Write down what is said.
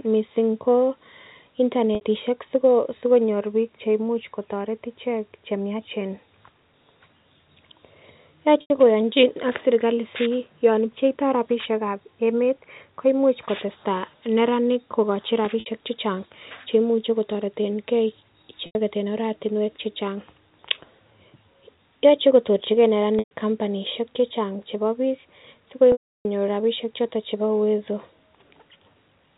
missing ko internetisiek sikonyor biik cheimuch kotoret ichek chemiachen yoche koyonjin ak serkali si yon pcheitoo rapisiek ab emet koimuch koteseta neranik kokochi rapisiek chechang chemuche kotoretengee icheket en oratinwek chechang yoche kotochigee neranik kampanisiek chechang chebo biik sikomuch konyor rapisiek choton chebo Uwezo.